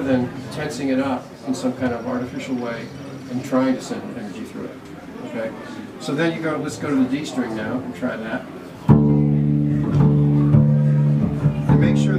than tensing it up in some kind of artificial way and trying to send energy through it, okay? So then you go, let's go to the D string now and try that. make sure